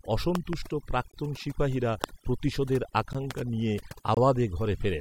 অসন্তুষ্ট প্রাক্তন সিপাহিরা প্রতিশোধের আকাঙ্ক্ষা নিয়ে আওয়াধে ঘরে ফেরেন।